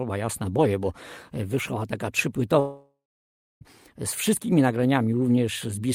jasna boję, bo e, wyszła taka trzypłytowa z wszystkimi nagraniami, również z